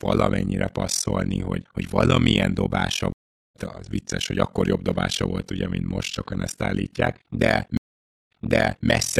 valamennyire passzolni, hogy, hogy valamilyen dobása hát az vicces, hogy akkor jobb dobása volt, ugye, mint most, sokan ezt állítják, de messze